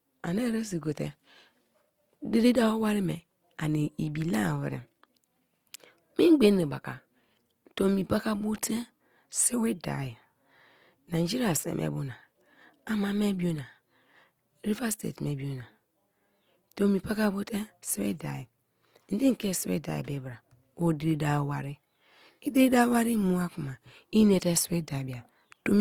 Ani eresi gote diri dawo wari me ani ibi lam warari. Mengba enebaka tomi paka bo te sibi da nigeria se me bu na, arma me bio na, rivers state bio na, tomi paka bo te sibi da i de ke sibi dabe bo bra? O diri dawo wari. I diri dawo wari mua kuma, inate sibi da bia, tomi